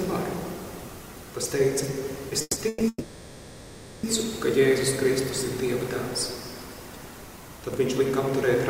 vari. Tas teica, es ticu, ka Jēzus Kristus ir Dieva dēls. Tad viņš lika apturēt